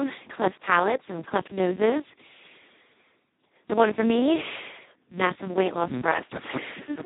cleft palates and cleft noses. The one for me, massive weight loss mm. breasts.